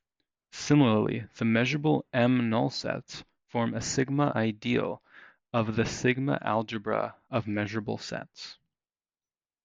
Similarly, the measurable "m"-null sets form a sigma-ideal of the sigma-algebra of measurable sets.